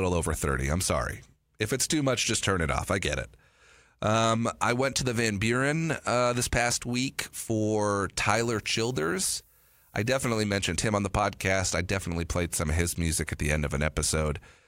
little over 30. I'm sorry. If it's too much, just turn it off. I get it. Um, I went to the Van Buren uh, this past week for Tyler Childers. I definitely mentioned him on the podcast. I definitely played some of his music at the end of an episode.